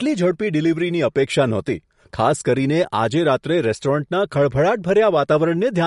ઝડપી ડિલિવરીની અપેક્ષા નહોતી, ખાસ કરીને આજે રાત્રે રેસ્ટોરન્ટના ખળભળાટભર્યા વાતાવરણને